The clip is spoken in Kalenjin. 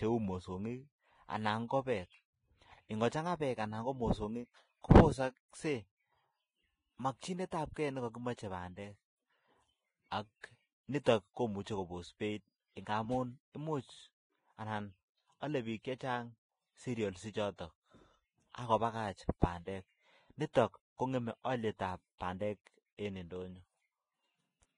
cheu mosongik anan ko beek, ing kochanga beek anan ko mosongik, kobosokse makchinetabkei ne kakimoche bandek ak nitok komuche kobos beit ngamun imuch anan ale piik che chang cerials ichotok ak kobakach bandek, nitok ko ngeme alyetab bandek en indonyo.